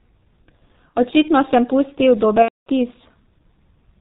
Očitno sem pustil dober vtis.